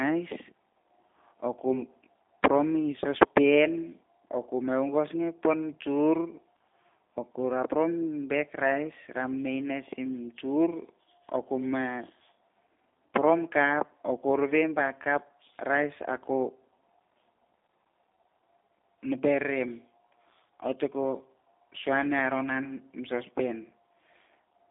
rice pro me sospen or ko pore mi sospen moges gie ipon mi chur or koporo me baek rice nana mayme chur orte poro me lup okoko rave or korove me cup rice are naperim ortes aran me sospen